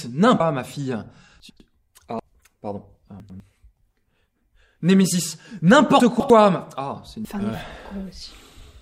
n'importe quoi, ma fille. Ah, pardon. Euh. Némésis, n'importe quoi. Ma... Ah, c'est fin aussi.